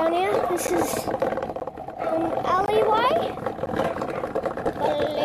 down here. This is an um, alleyway.